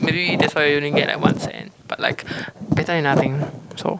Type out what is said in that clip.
that's why you only get like one cent but like better than nothing so